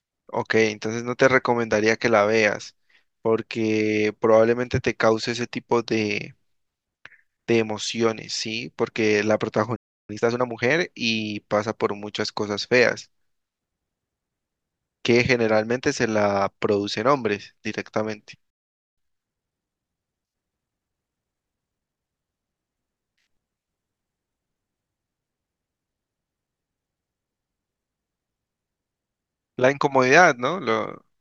Ok, entonces no te recomendaría que la veas, porque probablemente te cause ese tipo de, de emociones, ¿sí? Porque la protagonista es una mujer y pasa por muchas cosas feas. que generalmente se la producen hombres directamente. La incomodidad, ¿no? Lo,